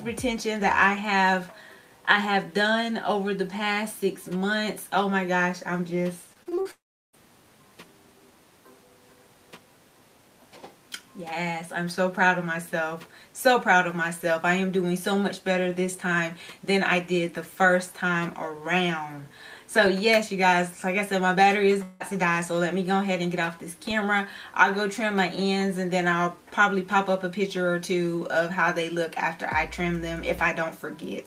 retention that I have I have done over the past six months. Oh my gosh, I'm just Yes, I'm so proud of myself. So proud of myself. I am doing so much better this time than I did the first time around. So yes, you guys, like I said, my battery is to die. So let me go ahead and get off this camera. I'll go trim my ends and then I'll probably pop up a picture or two of how they look after I trim them if I don't forget.